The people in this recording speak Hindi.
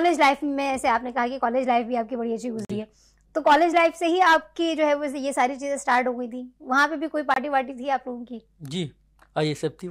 कॉलेज लाइफ में ऐसे आपने कहा कि कॉलेज लाइफ भी आपकी बड़ी अच्छी गुजरी है तो कॉलेज लाइफ से ही आपकी जो है वो ये सारी चीज़ें स्टार्ट हो गई थी वहाँ पे भी कोई पार्टी वार्टी थी आप लोगों की जी हाँ, ये सब थी